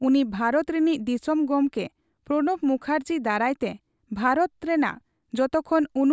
ᱩᱱᱤ ᱵᱷᱟᱨᱚᱛ ᱨᱤᱱᱤᱡ ᱫᱤᱥᱚᱢ ᱜᱚᱢᱠᱮ ᱯᱨᱚᱱᱚᱵ ᱠᱩᱠᱦᱚᱨᱡᱤ ᱫᱟᱨᱟᱭ ᱛᱮ ᱵᱷᱟᱨᱚᱛ ᱨᱮᱱᱟᱜ ᱡᱚᱴᱚᱠᱷᱚᱱ